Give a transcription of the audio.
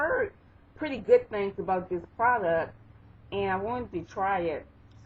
heard pretty good things about this product and I wanted to try it.